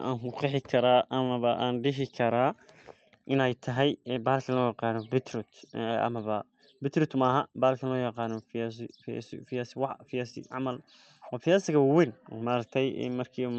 ku qexi kara bahalka lo yirahdo viazi waa viaziga wawen maaragta marki